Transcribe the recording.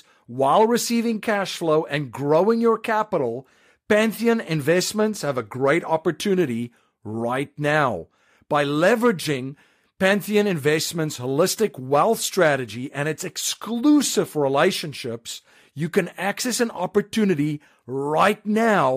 while receiving cash flow and growing your capital, Pantheon Investments have a great opportunity right now by leveraging Pantheon Investments' holistic wealth strategy and its exclusive relationships, you can access an opportunity right now